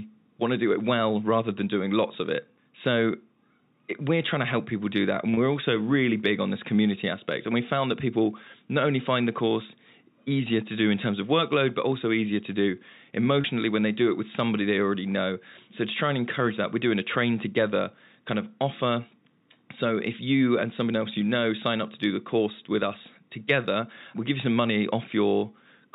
want to do it well rather than doing lots of it. So we're trying to help people do that and we're also really big on this community aspect and we found that people not only find the course easier to do in terms of workload, but also easier to do emotionally when they do it with somebody they already know. So to try and encourage that, we're doing a train together kind of offer. So if you and someone else you know sign up to do the course with us together, we'll give you some money off your